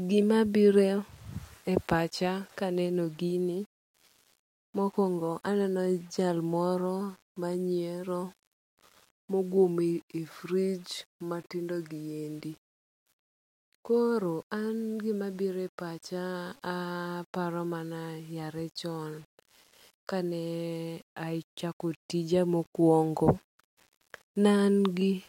Gima biro e pacha kaneno gini, mokwongo aneno jal moro manyiero mogwom e fridge matindo gi endi. Koro an gima biro e pacha aparo mana yare chon kane achako tija mokwongo, ne an gi